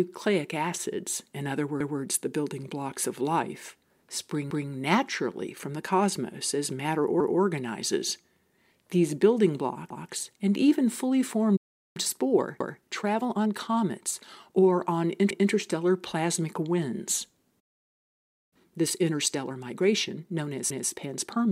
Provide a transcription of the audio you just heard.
nucleic acids, in other words, the building blocks of life, spring naturally from the cosmos as matter organizes. These building blocks, and even fully formed spore, travel on comets or on interstellar plasmic winds. This interstellar migration, known as panspermia,